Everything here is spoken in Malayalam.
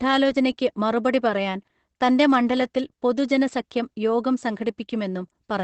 ഗൂഢാലോചനയ്ക്ക് മറുപടി പറയാൻ തൻറെ മണ്ഡലത്തിൽ പൊതു ജന സഖ്യം യോഗം സംഘടിപ്പിക്കുമെന്നും